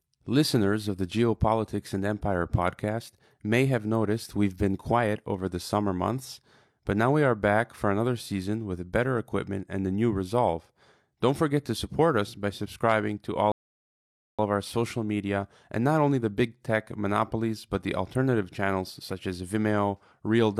Listeners of the Geopolitics and Empire podcast may have noticed we've been quiet over the summer months, but now we are back for another season with better equipment and a new resolve. Don't forget to support us by subscribing to all of our social media and not only the big tech monopolies, but the alternative channels such as Vimeo,